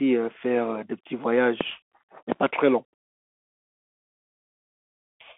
euh, faire euh, des petits voyages, mais pas très longs.